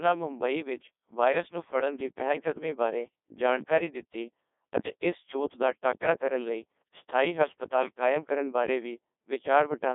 ਉਨ੍ਹਾਂ ਮੁੰਬਈ ਵਿੱਚ ਵਾਇਰਸ ਨੂੰ ਫ਼ੜਨ ਦੀ ਪਹਿਲਕਦਮੀ ਬਾਰੇ ਜਾਣਕਾਰੀ ਦਿੱਤੀ ਅਤੇ ਇਸ ਛੂਤ ਦਾ ਟਾਕਰਾ ਕਰਨ ਲਈ ਸਥਾਈ ਹਸਪਤਾਲ ਕਾਇਮ ਕਰਨ ਬਾਰੇ ਵੀ ਵਿਚਾਰ ਵਟਾਂਦਰਾ